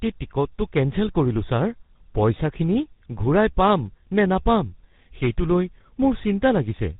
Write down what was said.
টিকটটো কেঞ্চেল কৰিলোঁ, ছাৰ। পইচাখিনি ঘূৰাই পাম নে নাপাম সেইটো লৈ মোৰ চিন্তা লাগিছে।